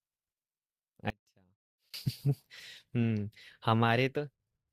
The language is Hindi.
हुँ, हमारे तो